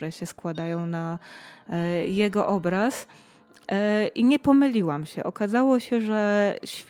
się składają na e, jego obraz. E, I nie pomyliłam się. Okazało się, że